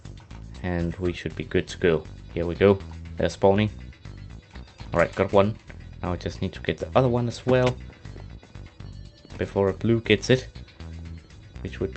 And we should be good to go. Here we go. They're spawning. Alright, got one. Now I just need to get the other one as well. Before a blue gets it. Which would be